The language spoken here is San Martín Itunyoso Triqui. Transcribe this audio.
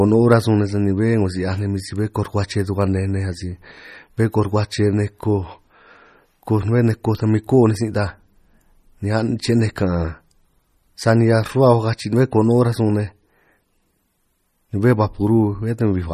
konoó ránj sun nej sani bé 'ngo si 'hiaj nej bin si bé koj rurkuache tukuane nej, asi bé koj rurkuache nej koj koj bé nej koj ta koo nej sij, taaj ni a' chinej kaan sani a' rruhua ba kachi nej ni bé konoó koo ránj sun nej, bé bapuru bé ta min bij